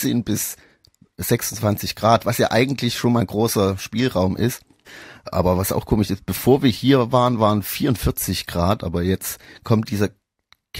bis 26 Grad, was ja eigentlich schon mal ein großer Spielraum ist. Aber was auch komisch ist, bevor wir hier waren, waren 44 Grad, aber jetzt kommt dieser